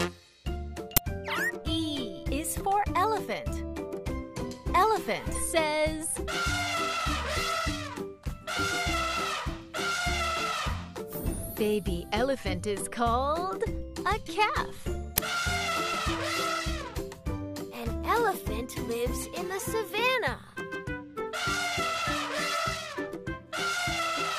e is for elephant. Elephant says... Baby elephant is called a calf. elephant lives in the savannah.